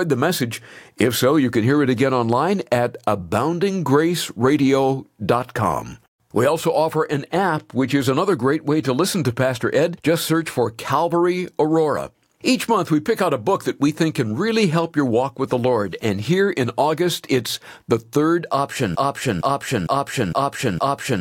the message. If so, you can hear it again online at aboundinggraceradio.com. We also offer an app, which is another great way to listen to Pastor Ed. Just search for Calvary Aurora. Each month, we pick out a book that we think can really help your walk with the Lord. And here in August, it's The Third Option